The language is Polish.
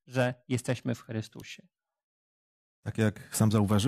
że jesteśmy w Chrystusie? Tak jak sam zauważyłeś,